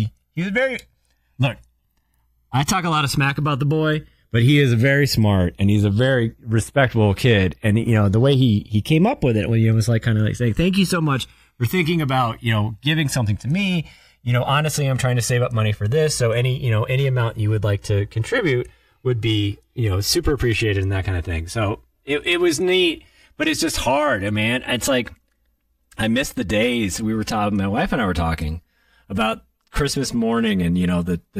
he was very. Look, I talk a lot of smack about the boy, but he is very smart and he's a very respectable kid. And you know the way he he came up with it when he was like kind of like saying, "Thank you so much for thinking about you know giving something to me." You know, honestly, I'm trying to save up money for this, so any you know any amount you would like to contribute would be you know super appreciated and that kind of thing. So it it was neat, but it's just hard, man. It's like I miss the days we were talking. My wife and I were talking about Christmas morning and you know the the